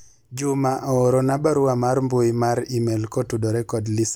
juma oorona barua mar mbui mar email kotudore kod